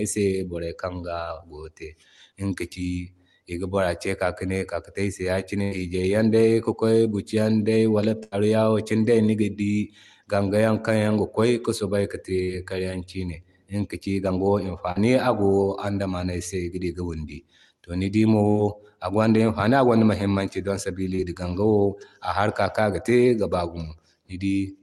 se boray kan ga goyo te. Iga ka ci iga bora ke kine ka kite ayse yakine hijay yanday ki kway biki Yan wala taro yawo yakine niga di ganga yan kanyan ga kway ki sobay ki te karyan ki ne. Iŋga kaci ganga wo imfano a go no andamey se ki diki windi. To ni dii mo agwanda imfani agwanda muhimmanci don sabili gangawo a harka kan aga te ga ba gumo.